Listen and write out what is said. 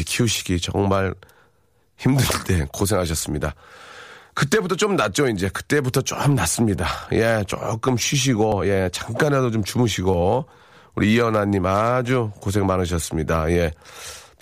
키우시기 정말 힘든데 고생하셨습니다. 그때부터 좀 낫죠, 이제. 그때부터 좀 낫습니다. 예, 조금 쉬시고, 예, 잠깐이라도 좀 주무시고, 우리 이현아님 아주 고생 많으셨습니다. 예.